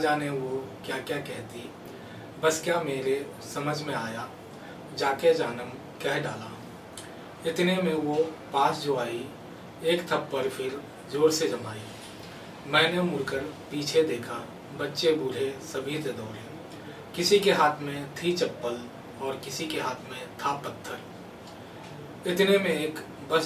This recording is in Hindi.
जाने वो क्या क्या कहती बस क्या मेरे समझ में आया जाके जानम कह डाला इतने में वो पास जो आई एक थप्पड़ फिर जोर से जमाई मैंने मुड़कर पीछे देखा बच्चे बूढ़े सभी थे दौड़े किसी के हाथ में थी चप्पल और किसी के हाथ में था पत्थर इतने में एक बस